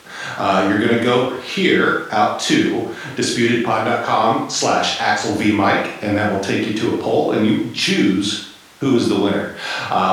Uh, you're going to go here out to disputedpod.com slash Axel V Mike, and that will take you to a poll, and you will choose who is the winner. Uh,